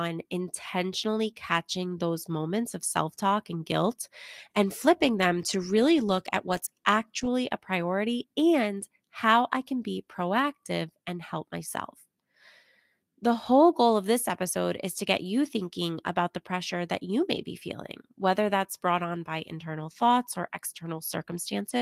on intentionally catching those moments of self talk and guilt and flipping them to really look at what's actually a priority and how I can be proactive and help myself. The whole goal of this episode is to get you thinking about the pressure that you may be feeling, whether that's brought on by internal thoughts or external circumstances,